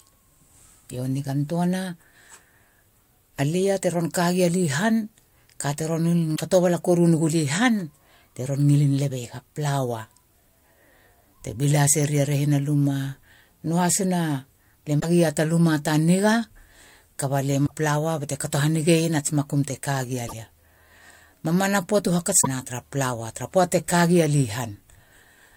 Io, nigan töana, alia te ron ka gia lia i han, ka te ron ngilin kato bala koru negia lia i han, lie ron ngilin lebeieg a plaua te belaseria rehina luma. Noa hasina lie gia ta luma ta niga, kaba lie plaua bate kato hanigeiena ats makum te ka gia lia. Mamana pöata u hakats balana tara plaua tara pöata te kagia lia i han.